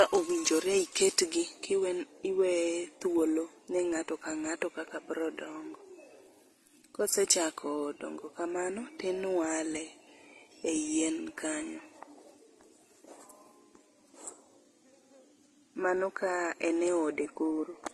owinjore iketgi kiwe thuolo ne ngato ka ngato kaka biro dongo. Kosechako dongo kamano tinwale ei yien kanyo mano ka en e ode koro